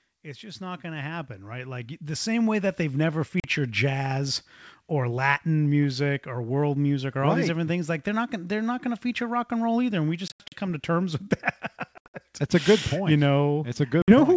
it's just not going to happen right like the same way that they've never featured jazz or latin music or world music or all right. these different things like they're not going they're not going to feature rock and roll either and we just have to come to terms with that that's a good point you know it's a good know point.